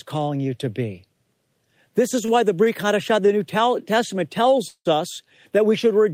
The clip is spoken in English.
calling you to be. This is why the Brit Hadashah, the New Testament, tells us that we should